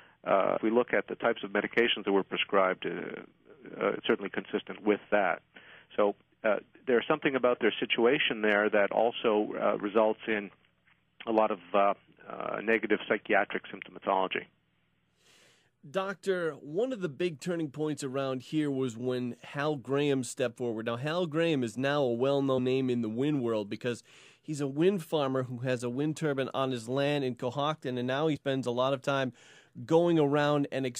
uh, we look at the types of medications that were prescribed, uh, uh, certainly consistent with that. So uh, there's something about their situation there that also uh, results in a lot of uh, uh, negative psychiatric symptomatology. Doctor, one of the big turning points around here was when Hal Graham stepped forward. Now, Hal Graham is now a well known name in the wind world because he's a wind farmer who has a wind turbine on his land in Cohocton, and now he spends a lot of time going around and